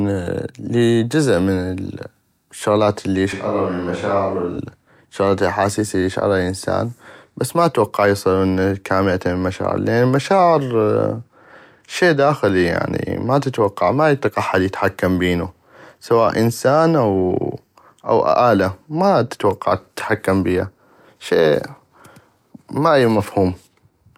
لجزء من الشغلات الي يشعرا من المشاعر والشغلات الاحاسيس الي يشعرها الانسان بس ما اتوقع يصلون كامتن للمشاعر لان المشاعر شي داخلي يعني ماتتوقع ما اطيق احد يتحكم بينو سواء انسان او الة ما اتوقع احد يتحكم بينو شي ما مفهوم